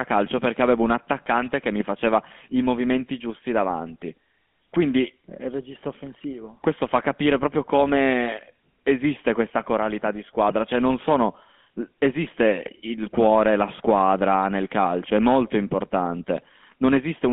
a calcio perché avevo un attaccante che mi faceva i movimenti giusti davanti. Quindi... È il regista offensivo. Questo fa capire proprio come esiste questa coralità di squadra, cioè non sono... Esiste il cuore, la squadra nel calcio, è molto importante. Non esiste un